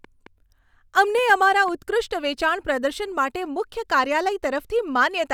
અમને અમારા ઉત્કૃષ્ટ વેચાણ પ્રદર્શન માટે મુખ્ય કાર્યાલય તરફથી માન્યતા